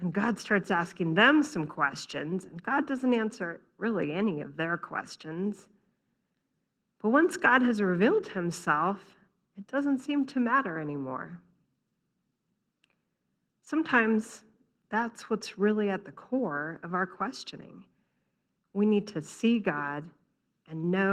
and God starts asking them some questions, and God doesn't answer really any of their questions. But once God has revealed himself, it doesn't seem to matter anymore. Sometimes that's what's really at the core of our questioning. We need to see God and know